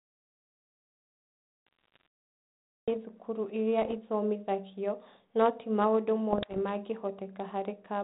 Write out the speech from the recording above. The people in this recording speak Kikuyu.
thukuru iria ithomithagio no ti maũndũ mothe mangĩhoteka harĩ